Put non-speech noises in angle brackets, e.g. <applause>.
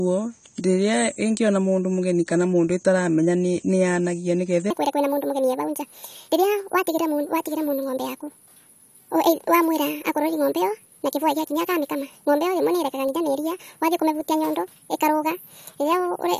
uguo riria ingona mundu mugeni kana mundu itaramenya niyanagia nigetha ikwire kwina mundu mugeni wi vau nja. Riria watigira mundu mugeni ng’ombe yaku, wamwira akurorerie ng’ombe iyo; na kivwaii giakinya akamikama, ngombe iyo ana rimwe ni iregaga nginya na iria wathie kumivutia nyando, ikaruga. Riria. <hesitation>